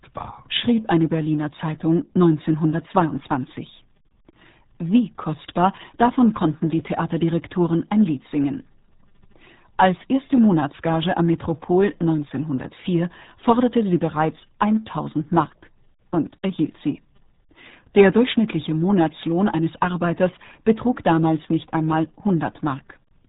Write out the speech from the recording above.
kostbar, schrieb eine Berliner Zeitung 1922. Wie kostbar, davon konnten die Theaterdirektoren ein Lied singen. Als erste Monatsgage am Metropol 1904 forderte sie bereits 1000 Mark und erhielt sie. Der durchschnittliche Monatslohn eines Arbeiters betrug damals nicht einmal 100 Mark.